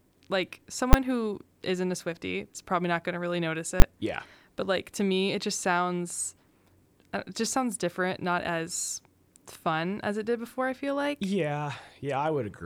Like someone who isn't a Swifty, it's probably not going to really notice it. Yeah. But like to me it just sounds uh, it just sounds different, not as fun as it did before, I feel like. Yeah. Yeah, I would